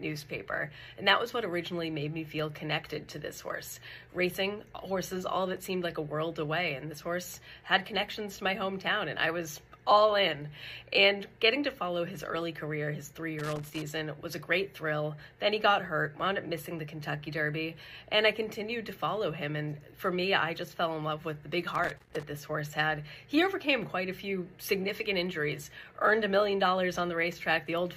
newspaper. And that was what originally made me feel connected to this horse. Racing horses, all that seemed like a world away. And this horse had connections to my hometown. And I was all in. And getting to follow his early career, his three year old season, was a great thrill. Then he got hurt, wound up missing the Kentucky Derby, and I continued to follow him. And for me, I just fell in love with the big heart that this horse had. He overcame quite a few significant injuries, earned a million dollars on the racetrack the old